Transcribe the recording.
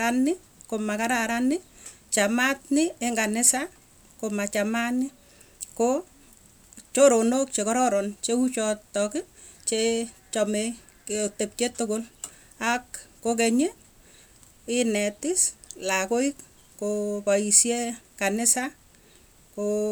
nii komakararan nii, chamat nii en kanisa komachatnii koo choronok che kororon cheuchotok chee chamee ketepche tukul ak kokeny inet iss lakoiy kopoisyee kanisa koo